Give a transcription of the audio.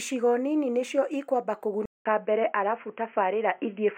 icigo nini nĩcio ikwamba kũgunĩka mbere arabu tabarĩra ithiĩ